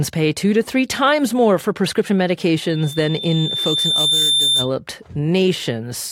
pay two to three times more for prescription medications than in folks in other developed nations.